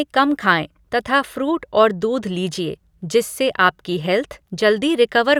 कम खाएँ तथा फ़्रूट और दूध लीजिए, जिससे आपकी हेल्थ जल्दी रिकवर